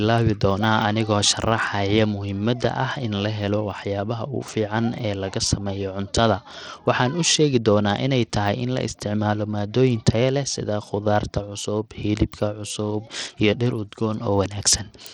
bilaabi doonaa anigoo sharraxaya muhiimadda ah in la helo waxyaabaha u fiican ee laga sameeyo cuntada. Waxaan u sheegi doonaa inay tahay in la isticmaalo maaddooyin taya leh sida khudaarta cusub, hilibka cusub, iyo dhir udgoon oo wanaagsan.